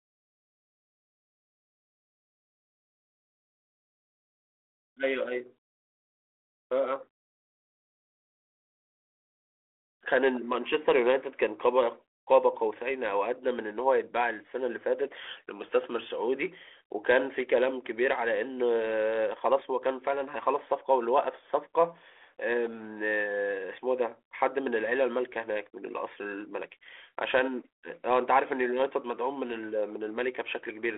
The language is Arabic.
ايوه ايوه اه آه. كان إن مانشستر يونايتد كان قاب قاب قوسين او ادنى من ان هو يتباع السنه اللي فاتت لمستثمر سعودي وكان في كلام كبير على ان آه، خلاص هو كان فعلا هيخلص صفقه واللي وقف الصفقه آم، آه، اسمه ده حد من العيله المالكه هناك من القصر الملكي عشان اه انت عارف ان اليونايتد مدعوم من ال- من الملكه بشكل كبير